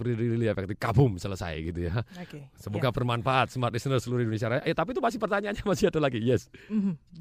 really, really effective kabum selesai gitu ya. Okay. Semoga yeah. bermanfaat smart listener seluruh Indonesia. Eh tapi itu masih pertanyaannya masih ada lagi. Yes. Mm-hmm.